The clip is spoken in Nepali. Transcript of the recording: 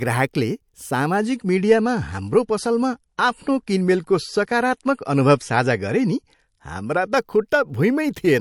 ग्राहकले सामाजिक मिडियामा हाम्रो पसलमा आफ्नो किनमेलको सकारात्मक अनुभव साझा गरे नि हाम्रा त खुट्टा भुईँमै थिएनन्।